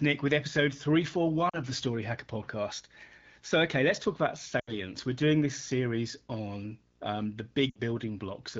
Nick with episode 341 of the Story Hacker podcast. So, okay, let's talk about salience. We're doing this series on um, the big building blocks